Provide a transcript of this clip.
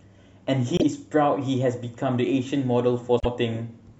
and he is proud he has become the Asian model for squatting